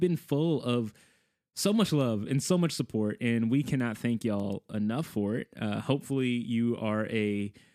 been full of so much love and so much support, and we cannot thank y'all enough for it. Uh, hopefully, you are a